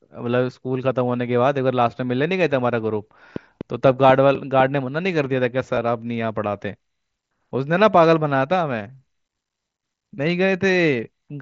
मतलब स्कूल खत्म होने के बाद एक बार लास्ट में मिलने नहीं गए थे हमारा ग्रुप तो तब गार्ड वाल गार्ड ने मना नहीं कर दिया था कि सर आप नहीं यहाँ पढ़ाते उसने ना पागल बनाया था हमें नहीं गए थे